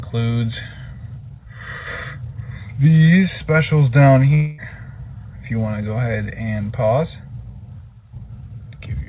includes these specials down here. If you want to go ahead and pause. Give